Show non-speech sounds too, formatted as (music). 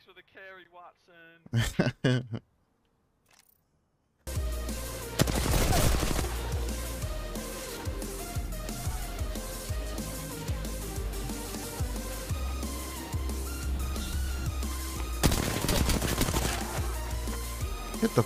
for the carry, Wattson. (laughs) Get the